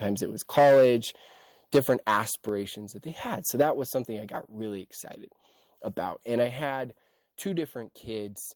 Sometimes it was college, different aspirations that they had. So that was something I got really excited about. And I had two different kids.